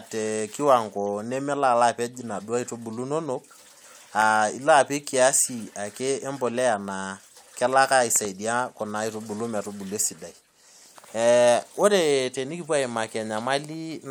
tebkiwango nememelo apej nakitubulu inonok ilo apik kiase empolea nakelo ake aisaidia kuna aitubulu metubulu esidai ore pekipuo aimaki enkilepuno